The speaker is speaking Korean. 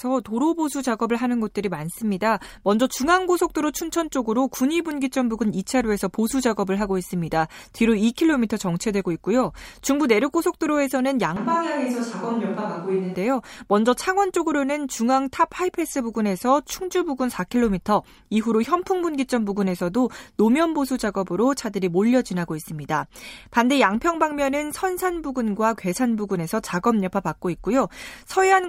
도로 보수 작업을 하는 곳들이 많습니다. 먼저 중앙고속도로 춘천 쪽으로 군위분기점 부근 2차로에서 보수 작업을 하고 있습니다. 뒤로 2km 정체되고 있고요. 중부 내륙고속도로에서는 양방향에서 작업 여파 받고 있는데요. 먼저 창원 쪽으로는 중앙 탑 하이패스 부근에서 충주 부근 4km, 이후로 현풍분기점 부근에서도 노면 보수 작업으로 차들이 몰려 지나고 있습니다. 반대 양평 방면은 선산 부근과 괴산 부근에서 작업 여파 받고 있고 있고요. 서해안